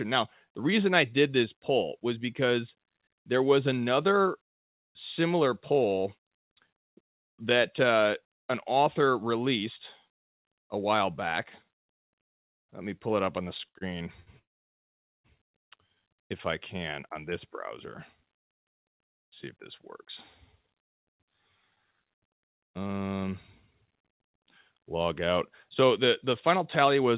Now, the reason I did this poll was because there was another similar poll that uh, an author released a while back. Let me pull it up on the screen if I can on this browser. See if this works. Um, log out. So the the final tally was